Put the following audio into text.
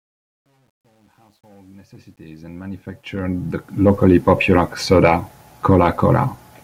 The store sold household necessities and manufactured the locally popular soda, Kohlah Cola.